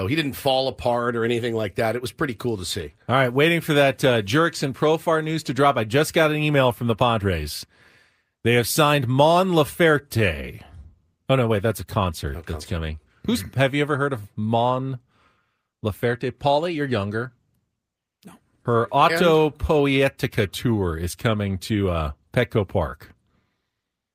he didn't fall apart or anything like that. It was pretty cool to see. All right, waiting for that uh, Jurickson Profar news to drop. I just got an email from the Padres. They have signed Mon Laferte. Oh no, wait, that's a concert no, that's coming. Who's have you ever heard of Mon Laferte? Polly, you're younger. No. Her Auto Poetica tour is coming to uh, Petco Park.